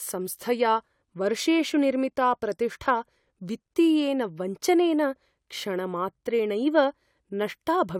संस्थया वर्षेषु निर्मिता प्रतिष्ठा वित्तीयेन वञ्चनेन क्षणमात्रेणैव नष्टा